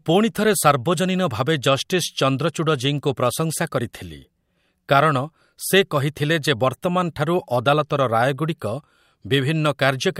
ପୁଣିଥରେ ସାର୍ବଜନୀନ ଭାବେ ଜଷ୍ଟିସ୍ ଚନ୍ଦ୍ରଚୂଡ଼ଜୀଙ୍କୁ ପ୍ରଶଂସା କରିଥିଲି, କାରଣ, ସେ କହିଥିଲେ ଯେ ବର୍ତ୍ତମାନଠାରୁ ଅଦାଲତର ରାୟଗୁଡ଼ିକ ବିଭିନ୍ନ କାର୍ଯ୍ୟକାରୀ